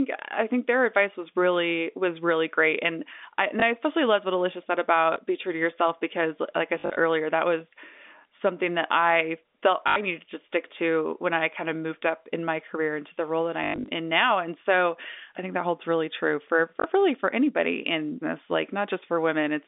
I think their advice was really was really great, and I and I especially loved what Alicia said about be true to yourself because, like I said earlier, that was something that I felt I needed to stick to when I kind of moved up in my career into the role that I'm in now. And so I think that holds really true for for really for anybody in this, like not just for women. It's